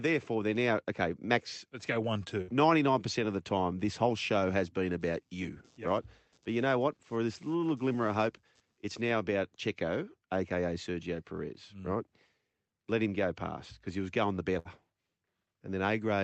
therefore, they're now okay. Max, let's go one two. Ninety nine percent of the time, this whole show has been about you, yep. right? But you know what? For this little glimmer of hope, it's now about Checo, aka Sergio Perez, mm. right? let him go past because he was going the better. And then A grade,